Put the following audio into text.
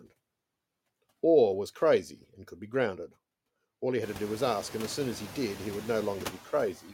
Or was crazy and could be grounded. All he had to do was ask, and as soon as he did, he would no longer be crazy